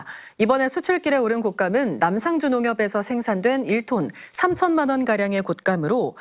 이번에 수출길에 오른 곶감은 남상주 농협에서 생산된 1톤 3천만 원 가량의 곶감으로